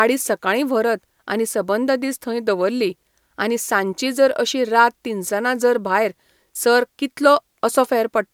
गाडी सकाळीं व्हरत आनी सबंद दीस थंय दवरली. आनी सांजची जर अशी रात तिनसांजा जर भायर सर कितलो असो फेर पडटलो